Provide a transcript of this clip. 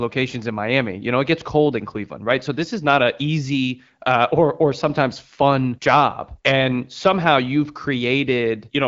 locations in Miami. You know, it gets cold in Cleveland, right? So this is not an easy uh, or or sometimes fun job. And somehow you've created, you know,